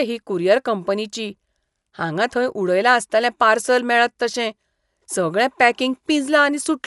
ही courier कंपनीची. हांगां थंय उडयलां आसतलें पार्सल मेळत तशें, सगळें पॅकिंग पिंजलां आनी सुटलां.